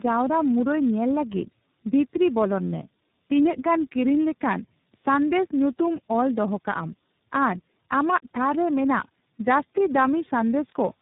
ᱡᱟᱣᱨᱟ ᱢᱩᱨᱟᱹᱭ ᱧᱮᱞ ᱞᱟᱹᱜᱤᱫ ᱵᱷᱤᱛᱨᱤ ᱵᱚᱞᱚᱱ ᱢᱮ, ᱛᱤᱱᱟᱹᱜ ᱜᱟᱱ ᱠᱤᱨᱤᱧ ᱞᱮᱠᱟᱱ ᱥᱟᱸᱫᱮᱥ ᱧᱩᱛᱩᱢ ᱚᱞ ᱫᱚᱦᱚᱠᱟᱢ, ᱟᱨ ᱟᱢᱟᱜ ᱛᱷᱟᱨ ᱨᱮ ᱢᱮᱱᱟᱜ ᱡᱟᱹᱥᱛᱤ ᱫᱟᱢᱤ ᱥᱟᱸᱫᱮᱥ ᱠᱚ